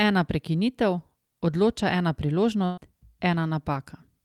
ena prekinitev, odloča ena priložnost, ena napaka.